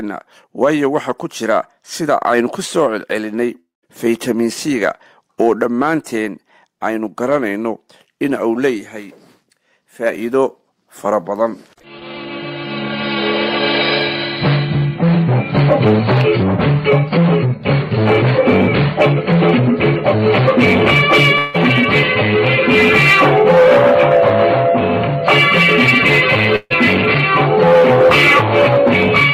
waayo waxaa ku jira sida aynu ku soo celcelinay faytamin c-ga oo dhammaanteen aynu garanayno in uu leeyahay faa'iido fara badan